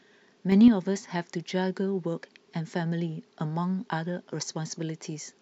many of us have to juggle work and family among other responsibilities